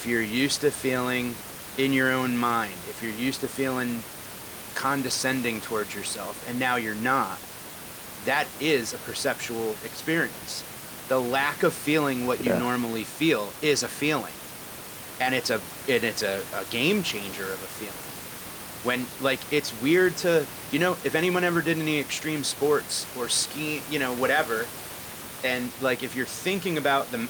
you're used to feeling in your own mind, if you're used to feeling condescending towards yourself, and now you're not, that is a perceptual experience. The lack of feeling what yeah. you normally feel is a feeling. And it's a and it's a, a game changer of a feeling when like it's weird to you know if anyone ever did any extreme sports or skiing you know whatever and like if you're thinking about the